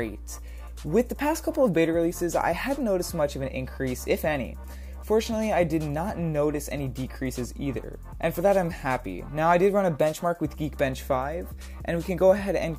great. With the past couple of beta releases, I hadn't noticed much of an increase, if any. Fortunately, I did not notice any decreases either, and for that I'm happy. Now, I did run a benchmark with Geekbench 5, and we can go ahead and